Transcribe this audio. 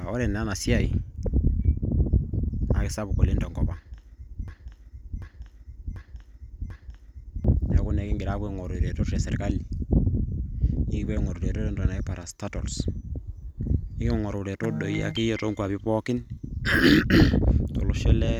ore naa enasiai, na kisapuk oleng' tenkop ang'. neeku naa ekigira apuo aing'oru iretot esirkali, nikipuo aing'oru iretot entoki naji parastatals ,niking'oru iretot ake doi akeyie to kwapi pookin, tolosho le